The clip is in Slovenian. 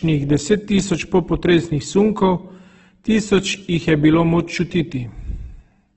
deset tisoč popotresnih sunkov, tisoč jih je bilo moč čutiti.